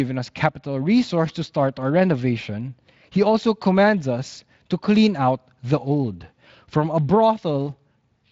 given us capital resource to start our renovation, He also commands us to clean out the old, from a brothel